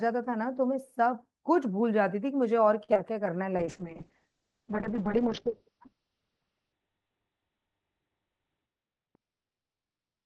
जाता था ना तो मैं सब कुछ भूल जाती थी कि मुझे और क्या क्या करना है लाइफ में बट अभी बड़ी मुश्किल